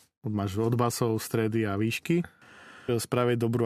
máš od basov, stredy a výšky. spraviť dobrú